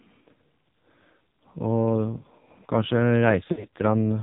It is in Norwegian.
Og kanskje reise lite grann.